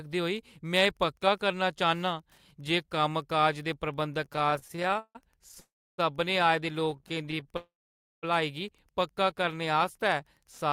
रखदे होई, में एह् पक्का करना चाह्‌न्नां जे कम्मकाज दे प्रबंधक आसेआ सभनें आए दे लोकें दी भलाई गी पक्का करने आस्तै